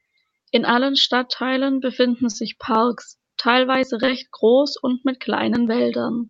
In allen Stadtteilen befinden sich Parks, teilweise recht groß und mit kleinen Wäldern.